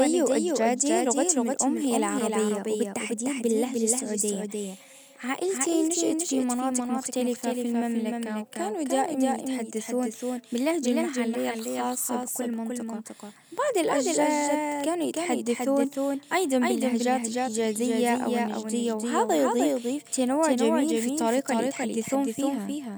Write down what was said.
والدي واجدادي لغتهم الام هي العربية وبالتحديد باللهجة السعودية. عائلتي نشأت في مناطق مختلفة في المملكة وكانوا دائما يتحدثون باللهجة المحلية الخاصة بكل منطقة. بعض الاجداد كان يتحدثون ايضا باللهجات الحجازية أو النجديه وهذا يضيف تنوع جميل في الطريقة اللي يتحدثون فيها.